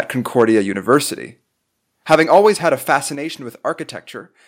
Concordia University. Having always had a fascination with architecture,